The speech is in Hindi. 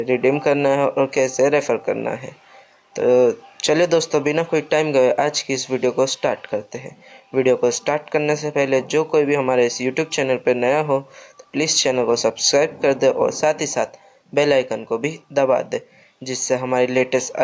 रिडीम करना है और कैसे रेफ़र करना है तो चलिए दोस्तों बिना कोई टाइम गए आज की इस वीडियो को स्टार्ट करते हैं वीडियो को स्टार्ट करने से पहले जो कोई भी हमारे इस यूट्यूब चैनल पर नया हो तो प्लीज़ चैनल को सब्सक्राइब कर दे और साथ ही साथ बेल आइकन को भी दबा दे जिससे हमारी लेटेस्ट